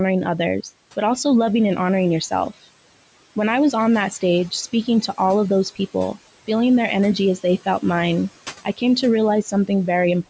honoring others, but also loving and honoring yourself. When I was on that stage, speaking to all of those people, feeling their energy as they felt mine, I came to realize something very